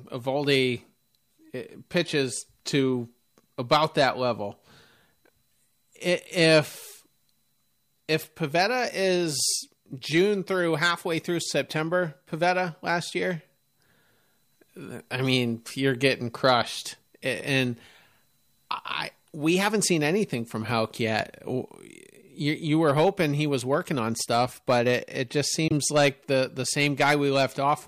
Eovaldi eh, pitches to about that level. If if Pivetta is June through halfway through September, Pivetta last year, I mean, you're getting crushed. And I we haven't seen anything from Houck yet. You you were hoping he was working on stuff, but it, it just seems like the the same guy we left off